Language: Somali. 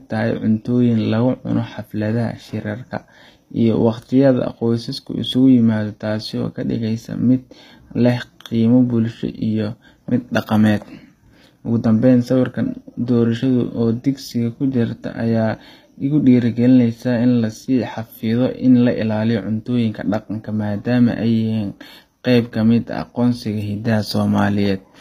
tahay cuntooyinka lagu cuno xafladaha, shirarka, iyo wakhtiyada qoyska isugu yimaado, taas oo ka dhigaysa mid leh qiimo bulsho iyo mid dhaqameed. Ugu dambayn, sawirka dhoorshada oo digsi ku jirta ayaa igu dhiirrigeliya in la sii xafido oo la ilaaliyo cuntooyinka dhaqanka ah, maadaama ay yihiin qayb ka mid ah aqoonsiga iyo hiddaha Soomaaliyeed.